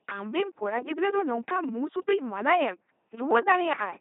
ᱟᱢᱨᱮᱱ ᱠᱚᱲᱟ ᱜᱤᱫᱽᱨᱟᱹ ᱫᱚ ᱱᱚᱝᱠᱟ ᱢᱩᱸ ᱥᱩᱴᱩᱡ ᱢᱟᱱᱟᱭᱮᱢ ᱾ ᱨᱩᱣᱟᱹ ᱫᱟᱲᱮᱭᱟᱜᱼᱟᱭ ᱾